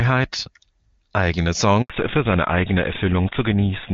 Freiheit, eigene Songs für seine eigene Erfüllung zu genießen.